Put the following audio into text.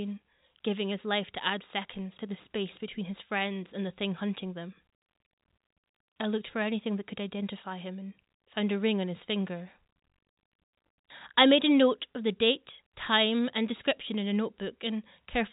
giving his life to add seconds to the space between his friends and the thing hunting them. I looked for anything that could identify him and found a ring on his finger. I made a note of the date, time, and description in a notebook and carefully